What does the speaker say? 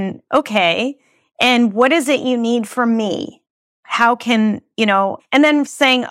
okay, and what is it you need from me? How can, you know, and then saying,